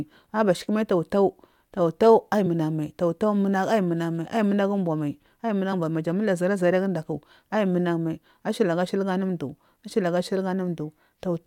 abashikumai tautau tautau ayi mungal mai tautau aiyi munagu mai aiyi munagu umbamai aiyi munagu umbomal maja muliya zarizarigudaku ay munagu mai aiyi mundagu ashiliga shiligu anumchi ashiliya shiligu anumdu tautau